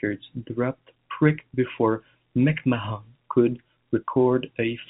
Records, dropped Prick before McMahon could record a